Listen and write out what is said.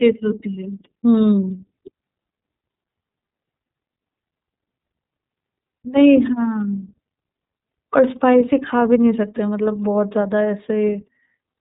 चीज होती है हम्म नहीं हाँ और स्पाइसी खा भी नहीं सकते मतलब बहुत ज्यादा ऐसे